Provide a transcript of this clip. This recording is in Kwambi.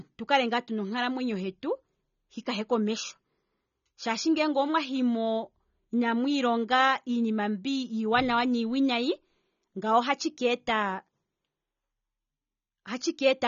tu kale ngaa tuna onkalamwenyo hetu hi kahe komesho, shaashi ngoo mwahimo inamu ilonga iinima mbi iiwanawa niiwinayi, ngao ohatshi keeta. ohatshi keeta